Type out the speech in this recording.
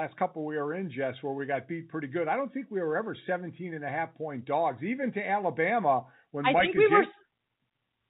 last couple we were in, Jess, where we got beat pretty good. I don't think we were ever 17 and a half point dogs, even to Alabama when I Micah think we were